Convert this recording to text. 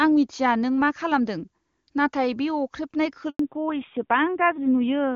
आं मिथिया नों मा खालामदों, नाथाय बे अख्रेबनाय खोलोमखौ इसेबां गाज्रि नुयो!